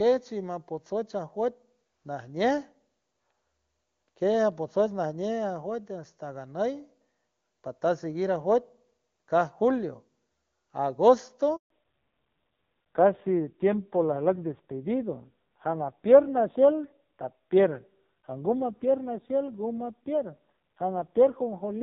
quetchi ma potsoj chaj wuy najñej que apotsoj najñej ajout hasta ganuy patat shigi rajowtca julio, agosto casi tiempo laj luck despidido janapier nashiel apier angu mapier nashiel ngu janapier junju